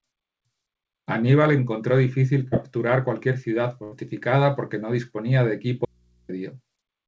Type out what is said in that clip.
Aníbal encontró difícil capturar cualquier ciudad fortificada, porque no disponía de equipo asedio.